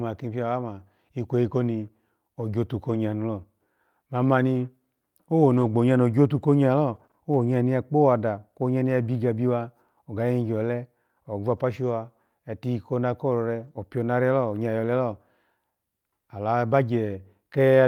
ma kin ya wa ma ikweyi koni ogyitu ko onya mi lo. Mani owoni ogyotu ko onya lo, owo onya ni ya kpo owanda kwe ya yo biga biwa kweyi ova apashi wa oya tikpo kona ko rore opye re lo, onya yo ole lo. Ala bagye ke-e